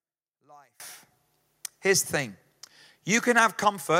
life. Here's the thing you can have comfort